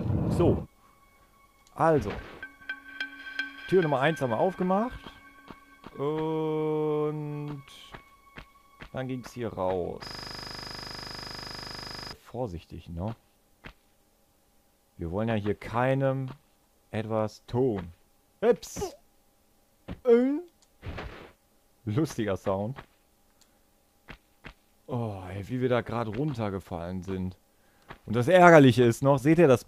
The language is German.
So. Also, Tür Nummer 1 haben wir aufgemacht. Und dann ging es hier raus. vorsichtig, ne? Wir wollen ja hier keinem etwas tun. Ups. Äh. Lustiger Sound. Oh, ey, wie wir da gerade runtergefallen sind. Und das Ärgerliche ist noch, seht ihr das